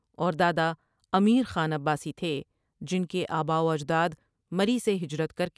اور دادا امیر خان عباسی تھے جن کے اباواجداد مری سے ہجرت کرکے